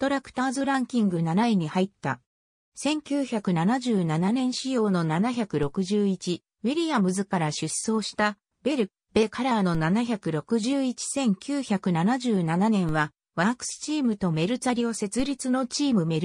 トラクターズランキング7位に入った。1977年仕様の761、ウィリアムズから出走したベル、ベカラーの761-1977年は、ワークスチームとメルツァリオ設立のチームメル